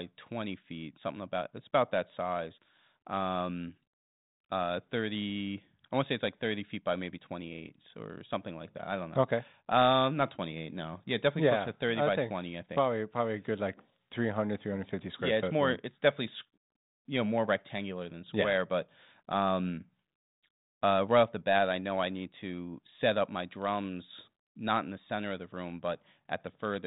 20 feet, something about, it's about that size. Um, uh, 30, I want to say it's like 30 feet by maybe 28 or something like that. I don't know. Okay. Um, not 28, no. Yeah, definitely yeah, close to 30 I by 20, I think. Probably probably a good like 300, 350 square Yeah, it's more, right? it's definitely, you know, more rectangular than square. Yeah. But um, uh, right off the bat, I know I need to set up my drums not in the center of the room, but at the furthest,